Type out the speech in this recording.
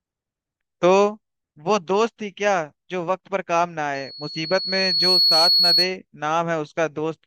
तो वो दोस्त ही क्या जो वक्त पर काम ना आए मुसीबत में जो साथ ना दे नाम है उसका दोस्त